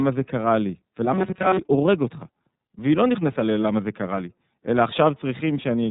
זה קרה לי, ולמה זה קרה לי הורג אותך. והיא לא נכנסה ללמה זה קרה לי. אלא עכשיו צריכים שאני